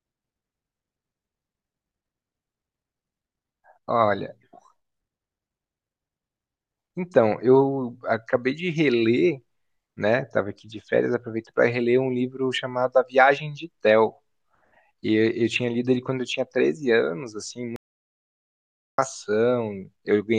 Olha, então, eu acabei de reler, né? Tava aqui de férias, aproveito para reler um livro chamado A Viagem de Théo. E eu, eu tinha lido ele quando eu tinha 13 anos, assim, formação. Eu ganhei